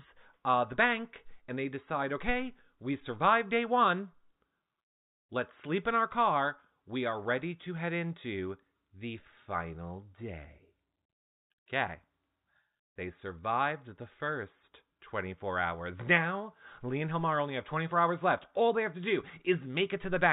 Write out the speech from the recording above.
uh, the bank and they decide, okay, we survived day one. Let's sleep in our car. We are ready to head into the final day. Okay. They survived the first 24 hours. Now, Lee and Hilmar only have 24 hours left. All they have to do is make it to the